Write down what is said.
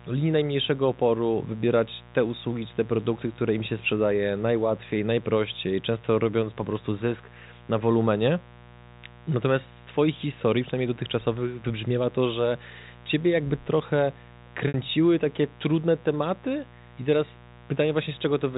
linii najmniejszego oporu, wybierać te usługi czy te produkty, które im się sprzedaje najłatwiej, najprościej, często robiąc po prostu zysk na wolumenie. Natomiast z Twoich historii, przynajmniej dotychczasowych, wybrzmiewa to, że Ciebie jakby trochę kręciły takie trudne tematy, i teraz Pytanie właśnie, z czego to